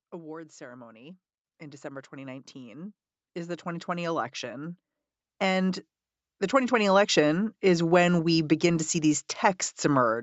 award ceremony in December 2019, is the 2020 election. And the 2020 election is when we begin to see these texts emerge.